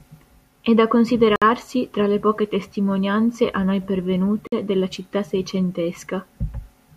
È da considerarsi tra le poche testimonianze a noi pervenute della città seicentesca.